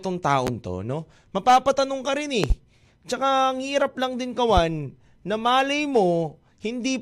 netong taon to, no? Mapapatanong ka rin eh. Tsaka ang hirap lang din kawan na malay mo hindi